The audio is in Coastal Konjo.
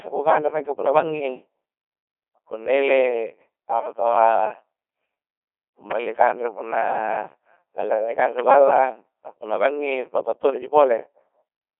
ku kanre nakke punna banging i, punna ele a mo toa malli kanre punna tala kanre ri balla a, a punna banging i pakottodoji pole